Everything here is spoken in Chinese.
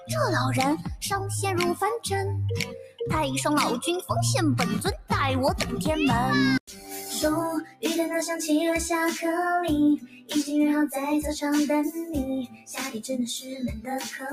这老人上仙入凡尘，太上老君封献本尊，待我等天门。雨天，它响起了下课铃，已经约好在操场等你。夏天真的是闷的可